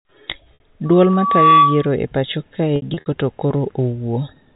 Duol matayo yiero e pacho kae giko to koro owuo